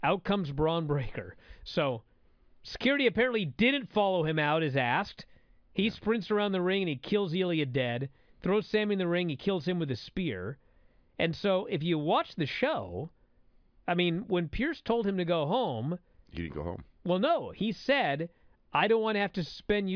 out comes Bron Breakker. So Security apparently didn't follow him out as asked. He yeah. sprints around the ring and he kills Ilya dead, throws Sami in the ring, he kills him with a spear. And so if you watch the show, I mean, when Pearce told him to go home, he didn't go home. Well, no, he said, "I don't want to have to suspend